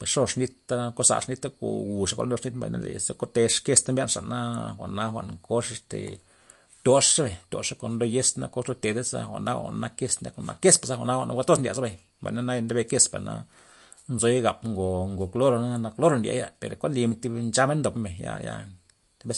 pues xox nit ta kozaxa nit o guxa kuan linuxa nit mbay na le ze kotexa kes ta mbyan xana' jwa'na jwa'n koxa este to'xa to'xa kon lo yez na yo teda za naba jwa'na kes jwa'na kespa za jwa'na ndye zebay mbay, naya nde re kes per nea nzoy gab ngo- ngo klorona na kloro ndiey per kuan limen thib nchamena ndobmen ya- ya thi bes